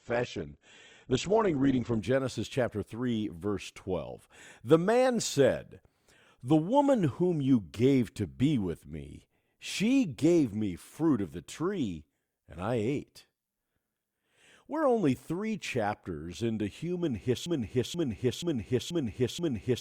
confession. This morning, reading from Genesis chapter 3, verse 12. The man said, The woman whom you gave to be with me, she gave me fruit of the tree, and I ate. We're only three chapters into human history,